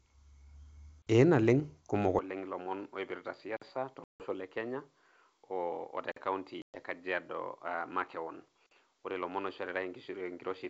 eeh naleng' kumok oleng ilomon oipirta siasa to losho le kenya o te kaunti e kajiado makewon. ore ilomon oishoritae enkiroshi tiatua